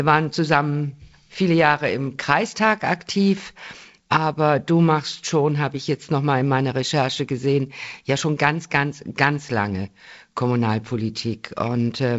waren zusammen viele Jahre im Kreistag aktiv aber du machst schon, habe ich jetzt nochmal in meiner Recherche gesehen, ja schon ganz, ganz, ganz lange Kommunalpolitik. Und